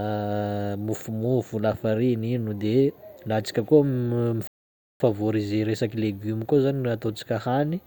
mofomofo, lafariny ino, de laha antsika koa m- mifavoriser resaky légume koa zany ro atantsika hany,